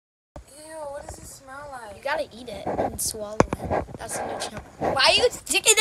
Ew, what does it smell like? You gotta eat it and swallow it. That's a new channel. Why are you sticking